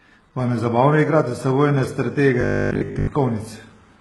Vam je zabavno igrati se vojne stratege prek tipkovnic?